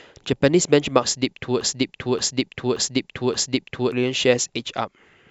Japanese benchmarks dipped toward Australian shares edged up